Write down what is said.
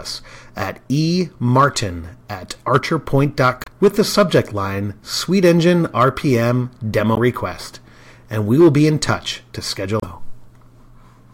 us at emartin at archerpoint.com with the subject line Suite Engine RPM Demo Request, and we will be in touch to schedule demo.